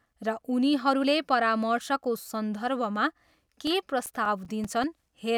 र उनीहरूले परामर्शको सन्दर्भमा के प्रस्ताव दिन्छन्